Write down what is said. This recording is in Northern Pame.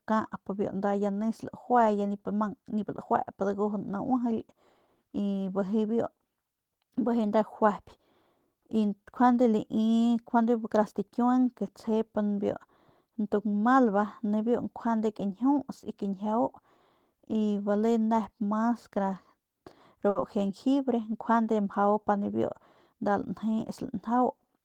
lakap biu nda nis lajue y nip lajuep nauijily y bijiy biu nda gajuyp y njuande lai njuande kara stakiuang ke tsjep biu ntung malva nibiu njuande kañjiuts y kañjiau y bale nep mas ru jenjibre njuande mjau pa nibiu nda lanjeuts lanjau